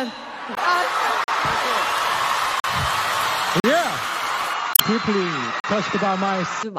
Yeah. deeply touched by my. 좀 많이